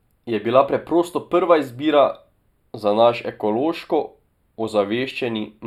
je bila preprosto prva izbira za naš ekološko ozaveščeni